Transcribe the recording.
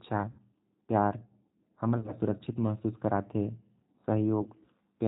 देथे सहयोग